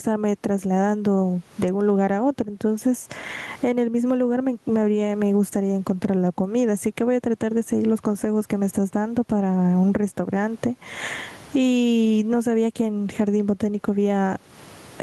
estarme trasladando de un lugar a otro. Entonces, en el mismo lugar me, me habría, me gustaría encontrar la comida. Así que voy a tratar de seguir los consejos que me estás dando para un restaurante. Y no sabía que en Jardín Botánico había